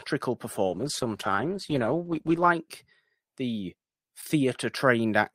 theatrical performers sometimes, you know, we, we like the theatre trained